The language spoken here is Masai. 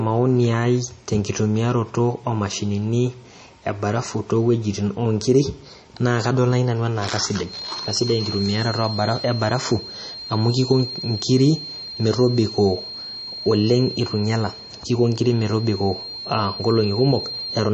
maoni ai tenkitumiaroto omashinini e barafu towuejitin onkiri naa kadol naaji nanu anaa kasidai, kasidai enkitumiaroto e barafu amu kiko inkiri metobiko oleng' etu inyiala kiko inkiri uh nkolong'i kumok eton